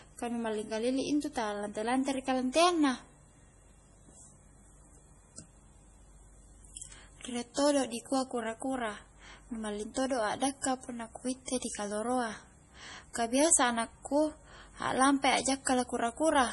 ka nu malling kalili intu tala lante-lante ri kalanteang na riek todo dikua kura-kura nu malling todo a'dakka punna ku itte di kaloroa, ka biasa anakku aklampa i akjakkala kura-kura,